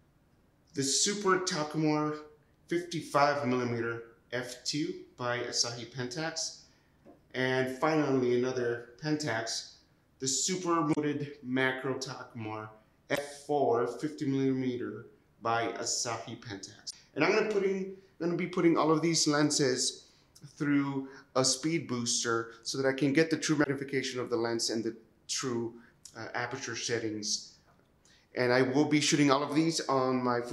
The Super Takumar 55 millimeter f2 by Asahi Pentax. And finally, another Pentax, the super multi-coated macro Takumar F4 50 millimeter by Asahi Pentax. And I'm gonna putting gonna be putting all of these lenses through a speed booster so that I can get the true magnification of the lens and the true uh, aperture settings. And I will be shooting all of these on my